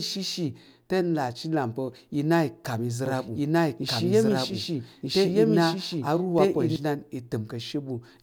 ishi i na ika̱m izər a ɓu nshi yam ishishi i na aruhu aponzhinan i təm ka̱ she ɓu